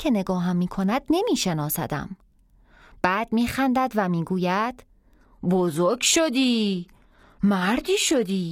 که نگاهم می کند نمی شناسدم بعد میخندد و میگوید بزرگ شدی مردی شدی